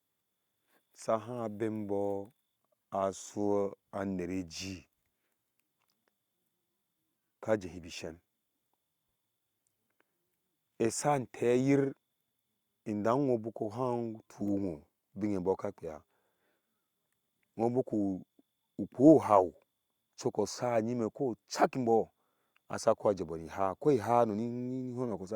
saha bembɔɔ aso anere shesaha bembɔɔ aso a nere jii ka jehibi ishem isa inteyir idan iwho buha tumo ubin ambɔɔ sika phea idan whobbike phi uhun coko osa yime ko cak kinbɔɔ asa kwo a jebo ni haa akwai ihaa ni honok